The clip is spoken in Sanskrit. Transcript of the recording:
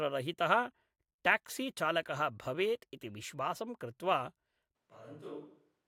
ट्याक्सिचालकः भवेत् इति विश्वासं कृत्वा परन्तु